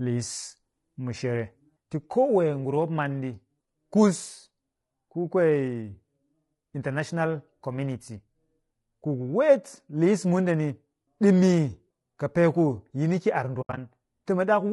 liis mushere. Ti koo wee, ngurum mop man ɗi kus ku kwee international community weet liis mun ndeni, ɗi mii kɨpee ku yi ni ki ar ndwakan. Ti mu ɗak